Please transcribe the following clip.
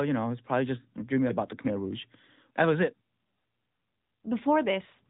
you know, it's probably just dreaming about the Khmer Rouge. That was it. Before this,